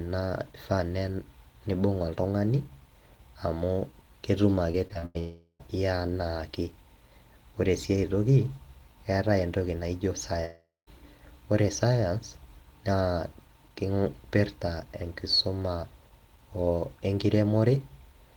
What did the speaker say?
naa keifaa neibung' oltung'ani amu ketum ake te maisha e anaake. Ore sii ai toki, eatai entoki najoi Science, ore science naa keipirta enkisuma o enkiremore,